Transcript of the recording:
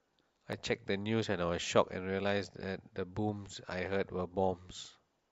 I checked the news and I was shocked and realised that the booms I heard were bombs